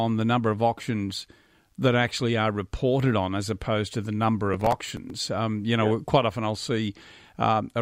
on the number of auctions that actually are reported on as opposed to the number of auctions. Um, you know, yeah. quite often I'll see um, a